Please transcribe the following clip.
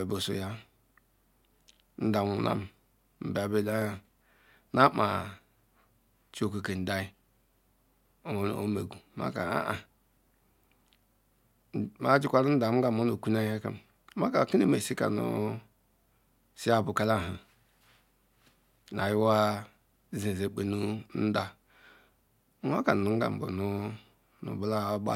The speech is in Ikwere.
bo zoya ndam Nwunam nbia bea leayi apa chiekeke ndai oweru o megu (unintelgileble) measikwaru ndam oja o nu kwanai Hakem okoni meru ekanu sopulokea ha ajuha ze kpenun da Nha okomnem ngam batia na bala Gbera